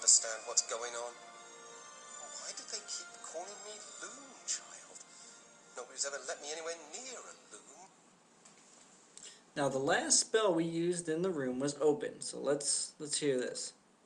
understand what's going on. Why do they keep calling me Loom Child? Nobody's ever let me anywhere near a loom. Now the last spell we used in the room was open, so let's let's hear this.